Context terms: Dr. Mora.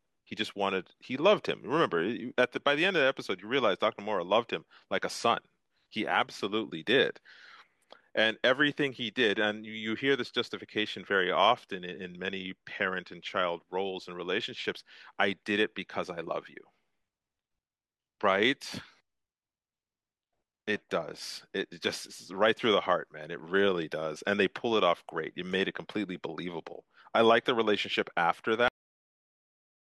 He just wanted, he loved him. Remember, you- at the, by the end of the episode, you realize Dr. Mora loved him like a son. He absolutely did. And everything he did, and you, you hear this justification very often in, in many parent and child roles and relationships, I did it because I love you, right? It does. It just it's right through the heart, man. It really does. And they pull it off great. You made it completely believable. I like the relationship after that.